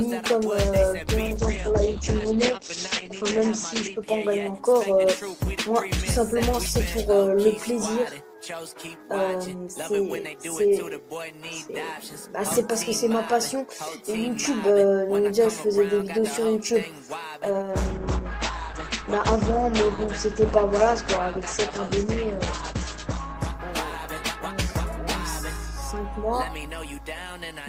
ni comme euh, pour la YouTube monnaie, enfin même si je peux pas en gagner encore, moi tout simplement c'est pour le plaisir. Bah, c'est parce que c'est ma passion. Et YouTube, déjà je faisais des vidéos sur YouTube. bah avant, mais bon, c'était pas voilà quoi, avec 7 abonnés.